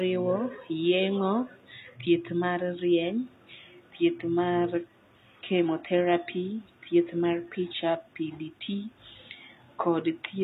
oriwo yeng'o, thieth mar rieny, thieth mar chemotherapy. thietth mar picha (PDT) kod thieth